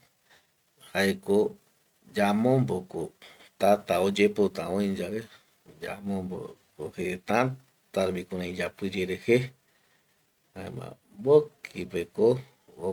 jaeko yamomboko tata oyepota oi yae, yamomboko je täta rupi kurai yapiyere je jaema mbokipeko